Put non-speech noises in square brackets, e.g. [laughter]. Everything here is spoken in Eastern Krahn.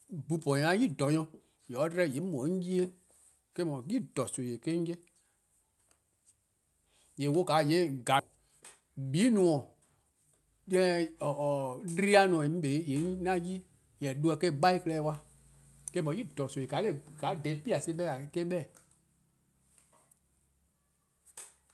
bhu :po-nyor+-a nyor-klaba', or 'dba 'de 'on mu 'de 'on 'ye-eh, eh-: no nimi :klaba' 'on 'ye. :eh 'wluh-a 'o :yee' :gehn+ 'i-:, :bee'+-:, [hesitation] 'dle+-: [hesitation] :yee' 'an 'ye-ih, jorwor: doeh eh-: gba en-' klehkpeh kwa. Eh-: no nimi :klaba', :ka dha 'piasai' 'beh-a :kaa eh 'beh